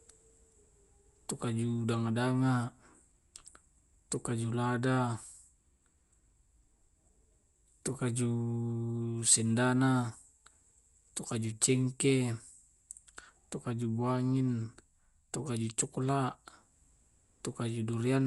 tu kaju danga-danga, tu kaju lada, tu kaju sendana, tu kaju cengke, tu kaju buangin, tu kaju cokelat, tu kaju durian,